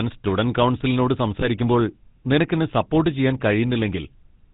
student കൗൺസിലിനോട് സംസാരിക്കുമ്പോൾ നിനക്ക് എന്നെ സപ്പോട്ട് ചെയ്യാൻ കഴിയുന്നില്ലെങ്കിൽ,